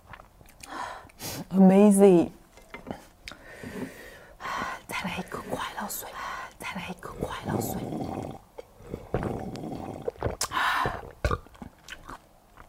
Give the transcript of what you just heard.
，amazing，再来一个快乐水。